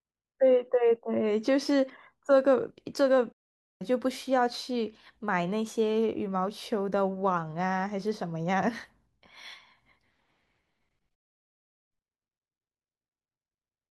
对对对，就是做个做个就不需要去买那些羽毛球的网啊，还是什么样。